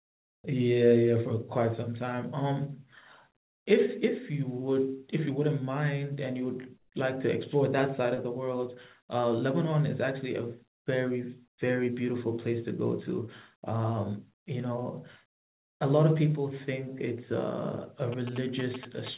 Yeah, yeah, for quite some time. Um, if if you would, if you wouldn't mind, and you would like to explore that side of the world, uh, Lebanon is actually a very, very beautiful place to go to. Um, you know, A lot of people think it's a, a religious, a